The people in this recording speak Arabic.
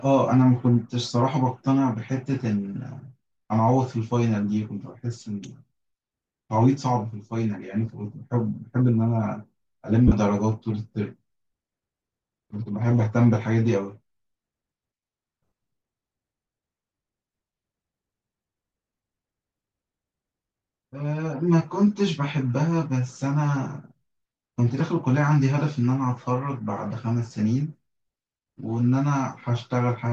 آه، انا ما كنتش صراحة بقتنع بحتة ان انا اعوض في الفاينل دي كنت بحس ان التعويض صعب في الفاينل يعني فكنت بحب بحب ان انا الم درجات طول الترم كنت بحب اهتم بالحاجات دي قوي أه ما كنتش بحبها بس انا كنت داخل الكلية عندي هدف ان انا اتخرج بعد خمس سنين وان انا هشتغل حاجة